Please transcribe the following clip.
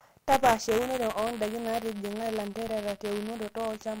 Tapaasha eunore oondaikin naatijing'a ilanterera teunore olchambai.